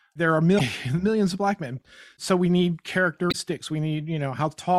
there are millions millions of black men so we need characteristics we need you know how tall